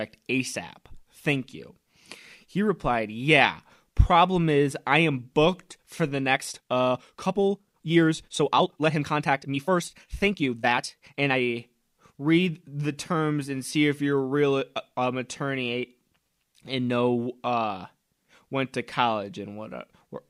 ASAP. Thank you. He replied, Yeah. Problem is, I am booked for the next uh, couple years, so I'll let him contact me first. Thank you, that. And I read the terms and see if you're a real uh, um, attorney and know uh, went to college and what uh, or,